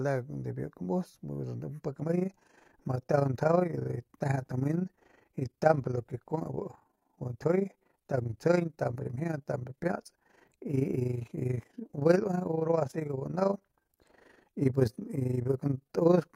cle de biu kamus biu pik amejuye ama jatajau ntjajau ma gateje tamen y ntamp lo ke kui bu ntjuy taung ntsjijiñ tamp ramjiit tamp piats y y bijiy laui u rua u siga bu nau y pues bu katus